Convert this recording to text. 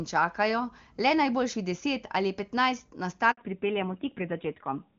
in čakajo, le najboljših deset ali petnajst na start pripeljemo tik pred začetkom.